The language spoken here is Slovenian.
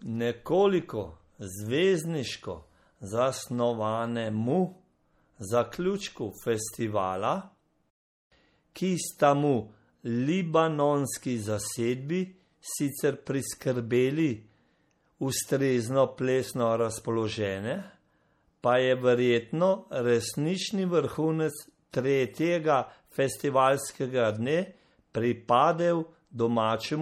nekoliko zvezdniško zasnovanemu zaključku festivala, ki sta mu libanonski zasedbi sicer priskrbeli ustrezno plesno razpoloženje, pa je verjetno resnični vrhunec tretjega festivalskega dne pripadel domačemu